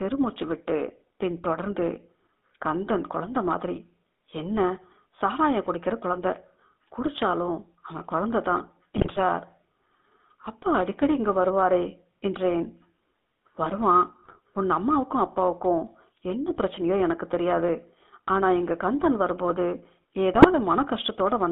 பெருமூச்சு விட்டு பின் தொடர்ந்து கந்தன் குழந்த மாதிரி என்ன சாராயம் குடிக்கிற குழந்த குடித்தாலும் அவன் குழந்த தான் என்றார் அப்பா அடிக்கடி இங்கே வருவாரே என்றேன் வருவான் உன் அம்மாவுக்கும் அப்பாவுக்கும் என்ன பிரச்சனையோ எனக்கு தெரியாது ஆனால் எங்கள் கந்தன் வரும்போது ஏதாவது மன கஷ்டத்தோடு